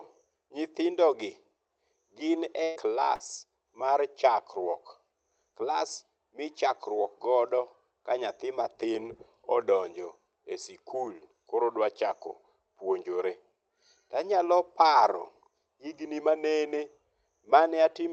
nyithindo gi gin e klas mar chakruok. Klas michakruok godo ka nyathi mathin odonjo e sukul koro odwaro chako puonjore. To anyalo paro higni manene mane atime